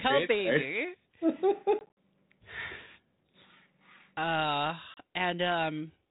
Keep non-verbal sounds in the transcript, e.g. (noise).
call baby. (laughs) uh, and um,